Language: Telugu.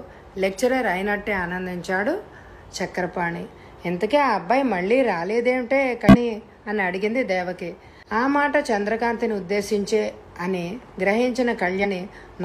లెక్చరర్ అయినట్టే ఆనందించాడు చక్రపాణి ఇంతకే ఆ అబ్బాయి మళ్ళీ రాలేదేమిటే కళ్యాణి అని అడిగింది దేవకి ఆ మాట చంద్రకాంతిని ఉద్దేశించే అని గ్రహించిన కళ్యాణి